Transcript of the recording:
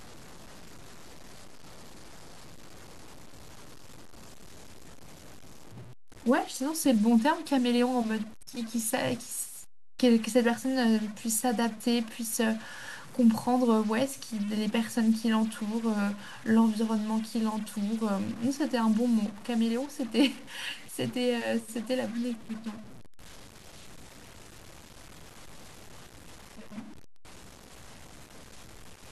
Ouais, sinon c'est le bon terme, caméléon, en mode qui, qui, s'a- qui s- que, que cette personne euh, puisse s'adapter, puisse euh, comprendre euh, ouais, ce qui, les personnes qui l'entourent, euh, l'environnement qui l'entoure. euh. Mm, c'était un bon mot. Caméléon, c'était c'était euh, c'était la bonne expression.